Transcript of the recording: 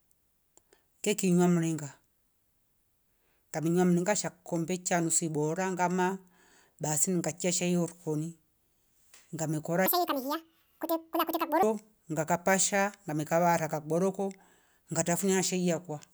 kekinywa mringa, ngaminywa mringa sha kikombe chamsi bora ngama basi ngachia shai horikini, ngamekora shai weka mehia kute kula kwte kakboro nganga pasha namekawara kakboroko ngatafunia shei akwa.